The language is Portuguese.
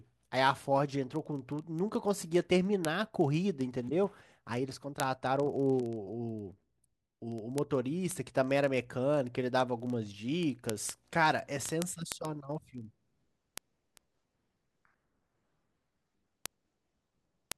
aí a Ford entrou com tudo, nunca conseguia terminar a corrida, entendeu? Aí eles contrataram o, o, o, o motorista que também era mecânico, ele dava algumas dicas. Cara, é sensacional o filme.